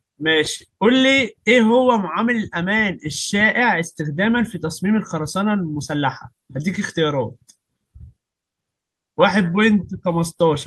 ماشي قول لي إيه هو معامل الأمان الشائع استخداما في تصميم الخرسانة المسلحة؟ هديك اختيارات 1.15